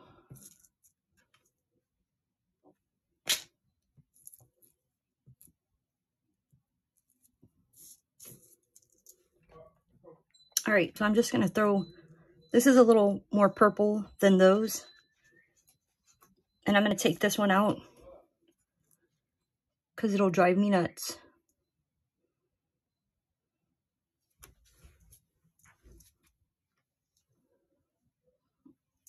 All right, so I'm just gonna throw this is a little more purple than those. And I'm going to take this one out because it'll drive me nuts.